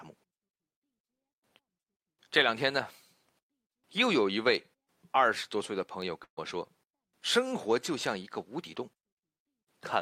木。这两天呢，又有一位二十多岁的朋友跟我说：“生活就像一个无底洞，看